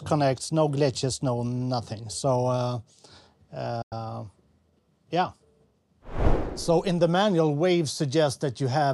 connects no glitches no nothing so uh, uh, yeah so in the manual waves suggest that you have